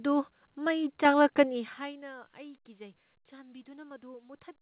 ꯑꯗꯨ ꯃꯩ ꯆꯥꯛꯂꯛꯀꯅꯤ ꯍꯥꯏꯅ ꯑꯩ ꯀꯤꯖꯩ꯫ ꯆꯥꯟꯕꯤꯗꯨꯅ ꯃꯗꯨ ꯃꯨꯊꯠꯄꯤꯌꯨ꯫